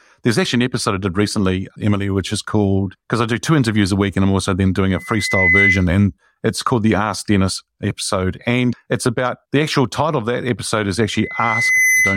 there's actually an episode I did recently, Emily, which is called because I do two interviews a week, and I'm also then doing a freestyle version. And it's called the Ask Denis episode. And it's about the actual title of that episode is actually Ask, Don't